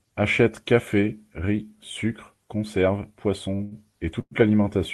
Achète café, riz, sucres, conserves, poissons, et toute l'alimentation.